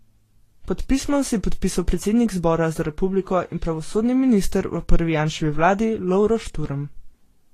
Pod pismo se je podpisal predsednik Zbora za republiko in pravosodni minister v prvi Janševi vladi Lovro Šturm.